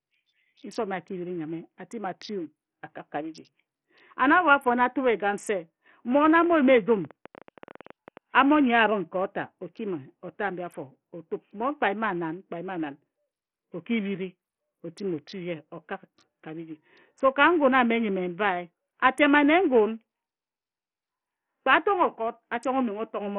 Nse ome a bhiri nyame a ti njǝm a tu a kak ka biji. An abho afone a tub egan se mmon a mo yim ejum mmon a mo nye wa abhǝng ka ota o kim ota ambi afo o tub. Mmon kpe a yim wa nan kpe a yim wa nan o ki bhiri o ti njim o tu ye o kak ka biji. So ka ngun ame nyi mme m bae atem ane ngun kpe a tonghe okot a mo menghe o tonghe